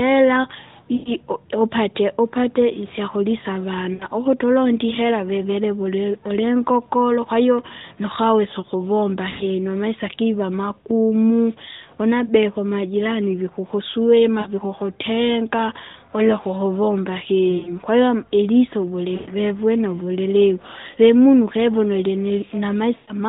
ihera, ili ui- upate upate isyakurisa, ukuti ulonde ihera viviri vuli ulingokolo, kwahiyo, nukawesa ukuvomba hinu amaisa kiva magumu, unabike umajirani vikukuswima, vikukutenga, uleke ukuvomba kinu. Kwhiyo am- ilisa uvili vevyene uvuliliwa, vemunu ukevuno ulini namaisa